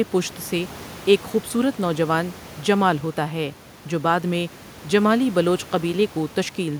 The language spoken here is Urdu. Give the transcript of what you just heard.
پُشت سے ایک خوبصورت نوجوان جمال ہوتا ہے جو بعد میں جمالی بلوچ قبیلے کو تشکیل